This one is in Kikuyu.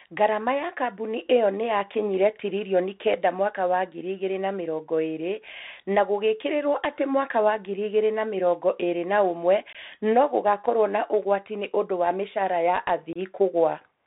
, ngarama ya kambuni ĩyo nĩ yaakinyĩire tiririoni kenda mwaka wa 2020. Na gũgĩkĩrĩrũo atĩ mwaka wa 2021 no ũgaakorũo na ũgwati nĩ ũndũ wa mĩcara ya athii kũgũa.